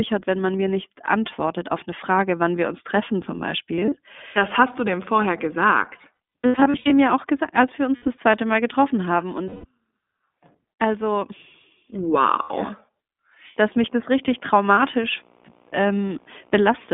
wenn man mir nicht antwortet auf eine Frage, wann wir uns treffen zum Beispiel. Das hast du dem vorher gesagt. Das habe ich dem ja auch gesagt, als wir uns das zweite Mal getroffen haben. Und also. Wow. Ja, dass mich das richtig traumatisch ähm, belastet